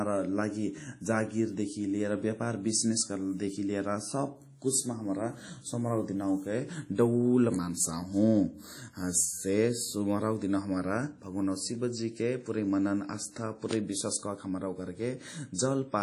लागी जागिर देखी लेर बेपार बिसनेस देखी लेर सब कुछ मा हमरा सोमराउ दिनवा के दउल मान्सहु । हसे सोमराउ दिनवा हमरा भगोनवा सिबजी के पुरइ मनन आस्था पुरइ बिस्वास क के हमरा ओकर के जल